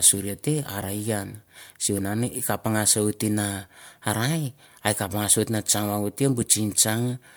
warasureh hateh ahrah ih han shiwohnan kapha gashwohot tinah rai, eh kapha gash ah wohot tsang wohot na tsing tsang.